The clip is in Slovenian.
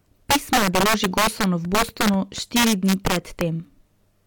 Pismo je bilo žigosano v Bostonu, štiri dni predtem.